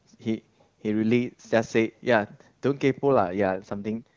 he he really just said ya don't kaypo lah ya something